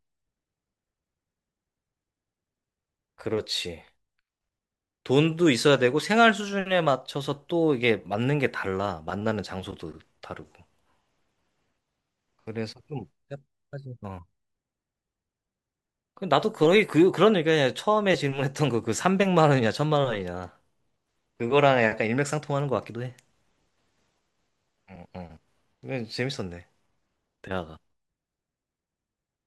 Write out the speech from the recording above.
그렇지. 돈도 있어야 되고 생활 수준에 맞춰서 또 이게 맞는 게 달라. 만나는 장소도 다르고. 그래서 좀 복잡하지. 어. 그 나도 거의 그 그런 얘기야. 처음에 질문했던 거 그 300만 원이냐, 천만 원이냐. 그거랑 약간 일맥상통하는 것 같기도 해. 응, 응. 이건 재밌었네, 대화가.